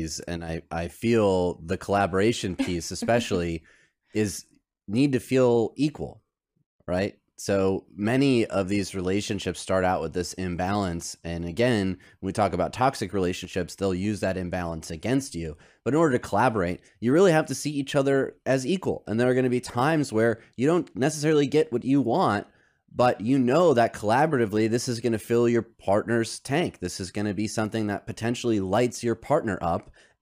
and I I feel the collaboration piece especially is need to feel equal, right? So many of these relationships start out with this imbalance. And again, when we talk about toxic relationships, they'll use that imbalance against you. But in order to collaborate, you really have to see each other as equal. And there are going to be times where you don't necessarily get what you want, but you know that collaboratively, this is going to fill your partner's tank. This is going to be something that potentially lights your partner up